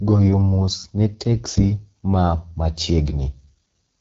Goyo mos ne teksi maa machiegni